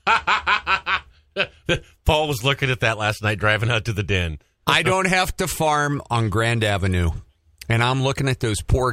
Paul was looking at that last night driving out to the den. I don't have to farm on Grand Avenue. And I'm looking at those poor